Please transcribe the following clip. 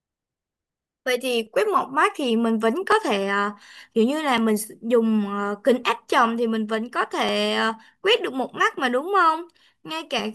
Vậy thì quét một mác thì mình vẫn có thể à, kiểu như là mình sử- dùng à, kính áp tròng thì mình vẫn có thể à, quét được một mắt mà đúng không? Ngay cả